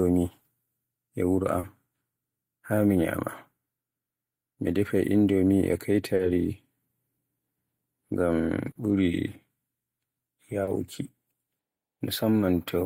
Indomie e wuro am haa mi nyama, mi defaay Indomie e kaytaari ngam ɓuri yawuki. Musamman to